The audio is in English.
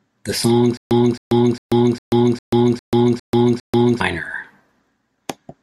The song's minor.